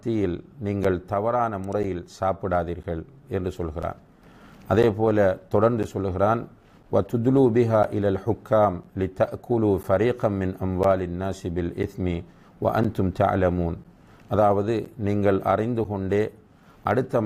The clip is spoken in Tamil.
மத்தியில் நீங்கள் தவறான முறையில் சாப்பிடாதீர்கள் என்று சொல்கிறான் அதே போல தொடர்ந்து சொல்கிறான் வத்துதுலு بها إلى الحكام لتأكلوا فريقا من أموال الناس بالإثم وأنتم تعلمون அதாவது நீங்கள் அறிந்து கொண்டே அடுத்த